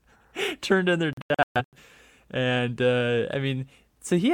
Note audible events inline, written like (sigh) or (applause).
(laughs) turned in their dad, and uh, I mean, so he